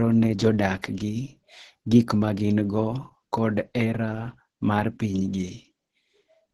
ne jodak gi gik ma gin go kod hera mar piny gi.